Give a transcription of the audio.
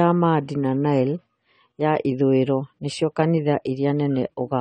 ya Madi na Nile ya ithũĩro nĩcio kanitha iria nene